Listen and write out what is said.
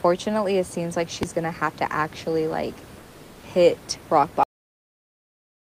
Unfortunately, it seems like she's going to have to actually like hit rock smack